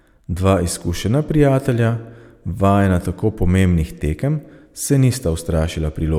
Dva izkušena prijatelja, vajena tako pomembnih tekem, se nista ustrašila